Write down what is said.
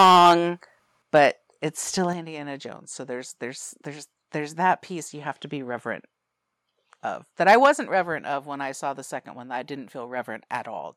long, but it's still Indiana Jones. So there's there's there's there's that piece you have to be reverent of that I wasn't reverent of when I saw the second one. I didn't feel reverent at all.